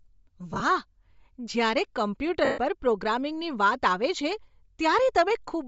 વાહ! જ્યારે કોમ્પ્યુટર પર પ્રોગ્રામિંગની વાત આવે છે, ત્યારે તમે ખૂબ